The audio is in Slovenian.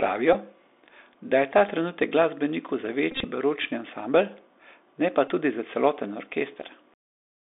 pravijo, da je ta trenutek glasbenikov za večji baročni ansambel, ne pa tudi za celoten orkester.